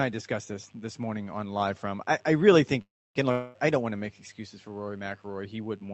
I discussed this this morning on live from. I, I really think, and look, I don't want to make excuses for Rory McIlroy. He wouldn't